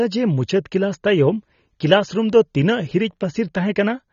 ᱡᱮ ᱢᱩᱪᱟᱹᱫ ᱠᱞᱟᱥ ᱛᱟᱭᱚᱢ ᱠᱞᱟᱥ ᱨᱩᱢ ᱫᱚ ᱛᱤᱱᱟᱹᱜ ᱦᱤᱨᱤᱡ ᱯᱟᱹᱥᱤᱨ ᱛᱟᱦᱮᱸ ᱠᱟᱱᱟ